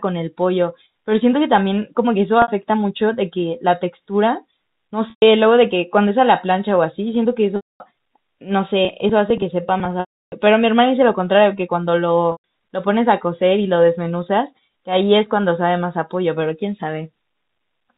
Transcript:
con el pollo. Pero siento que también como que eso afecta mucho de que la textura, no sé, luego de que cuando es a la plancha o así, siento que eso, no sé, eso hace que sepa más a Pero mi hermana dice lo contrario, que cuando lo, lo pones a cocer y lo desmenuzas, que ahí es cuando sabe más a pollo, pero quién sabe.